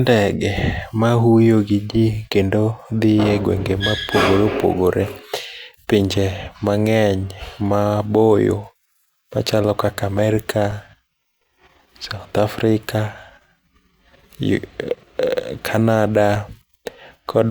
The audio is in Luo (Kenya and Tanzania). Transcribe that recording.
ndege ma huyo gi ji kendo dhie egwenge mopogore opogore pinje mang'eny maboyo machalo kaka Amerka, south africa, kanada kod